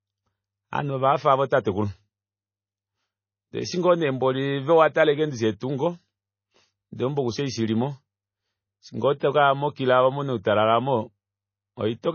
ovanhu ovahahafa aavo tatekulu ndee eshi ngoo nee mboli ove owatala ashike ndishi etungo ndee meumbo kushi eshi shilimo eshi ngoo tokaya mo kila monautalala aamo oitoka